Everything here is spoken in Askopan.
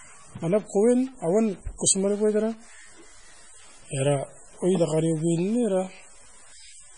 manap ko- in awan kosimara poit era, era oit tara nimpuin oira.